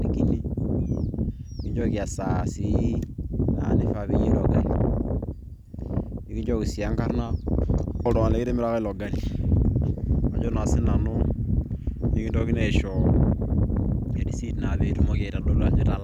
intarikini nikinchooki esaa sii naifaa peinyia ilo gali nikinchooki sii enkarna oltung'ani nikitimiraka ilo gali ajo sii nanu nikintokini aisho e receipt peitodolu ajo